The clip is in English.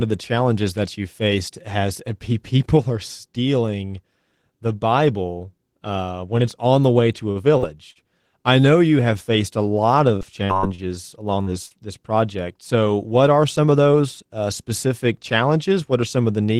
of the challenges that you faced has people are stealing the Bible uh, when it's on the way to a village. I know you have faced a lot of challenges along this this project. So, what are some of those uh, specific challenges? What are some of the